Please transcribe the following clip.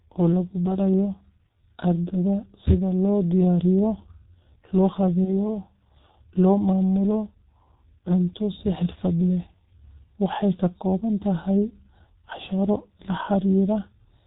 oo lagu baro ardayda sida loo diyaariyo, loo habeeyo, loona maamulo cunto si xirfad leh. Waxay ka kooban tahay casharro la xiriira